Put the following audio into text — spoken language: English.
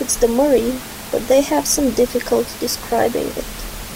the Murray; but ... they have some difficulty describing it.